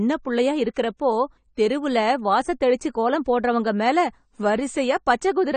சின்னப்புள்ளையா இருக்கறப்போ, தெருவுல வாசத்தெளிச்சு கோலம் போட்றவங்க மேல வரிசையா பச்சைக் குதிரை